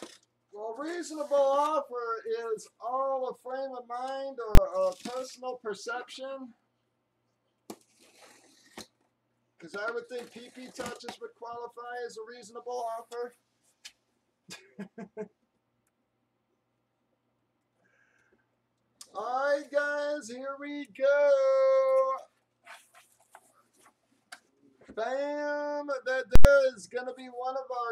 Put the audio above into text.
Well, reasonable offer is all a frame of mind or a personal perception. Because I would think PP touches would qualify as a reasonable offer. All right, guys, here we go. Bam! That there is going to be one of our